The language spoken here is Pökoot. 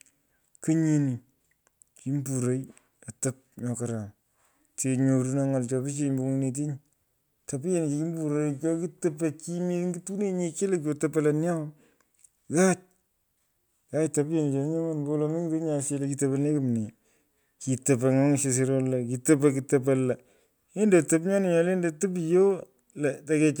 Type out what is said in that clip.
kenyini. kimburoi cho otop. nyo karam. te nyotuno ny’al to pichiyech ombo ngwinyinetenyi. Tapyenicho kumburoi cho kitopo chi. mengutonyi chi lo kotupo lo nee oo. ghaach. ghaach tapyonichoni. nyemani ombowolo mengitonyinye asiyech lo kitopo lonee kumnee. Kitopo ng’ony’isho suro lo. kitopo. kitopo lo. endo otop